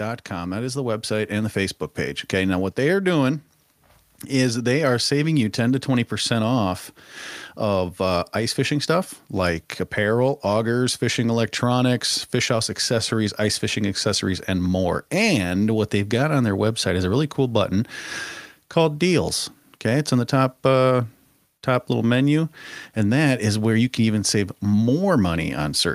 That is the website and the Facebook page. Okay, now what they are doing is they are saving you 10 to 20% off of uh, ice fishing stuff like apparel, augers, fishing electronics, fish house accessories, ice fishing accessories, and more. And what they've got on their website is a really cool button called Deals. Okay, it's on the top uh, top little menu, and that is where you can even save more money on certain